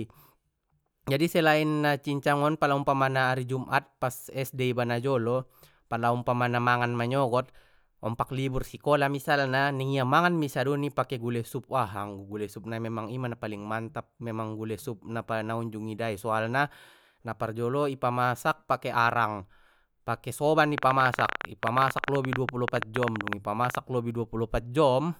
jadi selain na cincang on pala umpamana ari jumat pas es de iba na jolo pala umpamana mangan manyogot ompak libur sikola misalna ningia mangan mei i sadun i pake gule sup wah anggo gule sup nai memang ima na paling mantap memang gule sup na unjung idai soalna na parjolo i pamasak pake arang pake soban i pamasak ipamasak lobi dua pulu opat jom dungi pamasak lobi dua pulu opat jom